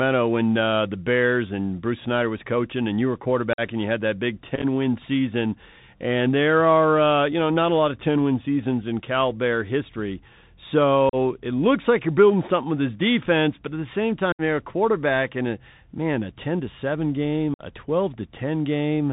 when uh, the Bears and Bruce Snyder was coaching, and you were quarterback, and you had that big 10 win season. And there are, uh, you know, not a lot of 10 win seasons in Cal Bear history. So it looks like you're building something with this defense, but at the same time, you are a quarterback and a, man, a 10 to 7 game, a 12 to 10 game.